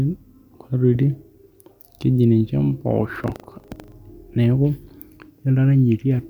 tokitin keji ninche mposhok neeku eton ninye etii